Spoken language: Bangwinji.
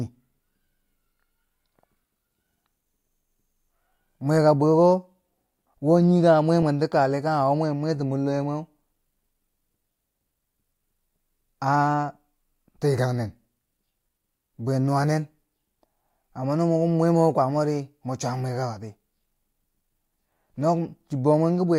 nii. mweka bweko, wo nikanghe a mwe mwenti kaale kanghe wo mwa mweti mur luwe mweu ah tikang nen, bwe nuwa nen, amma no moki mo mwe ki kwamori, mochwa mwekakoti. No chi bomwen ki bwe